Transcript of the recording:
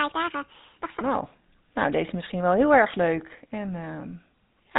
vijf dagen dacht van nou, oh, nou deze is misschien wel heel erg leuk. En ehm,